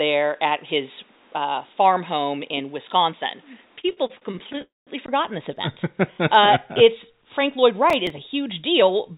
their at his uh, farm home in Wisconsin. People have completely forgotten this event. Uh, it's Frank Lloyd Wright is a huge deal,